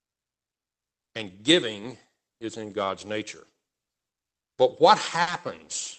and giving is in God's nature. But what happens